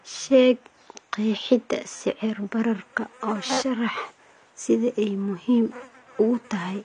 sheeg qeexida sicir bararka oo sharax sida ay muhiim ugu tahay